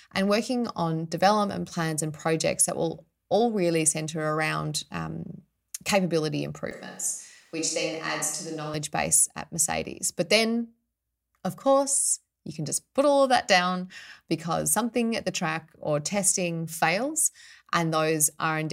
and working on development plans and projects that will all really center around um, capability improvements, which then adds to the knowledge base at Mercedes. But then, of course, you can just put all of that down because something at the track or testing fails and those R&D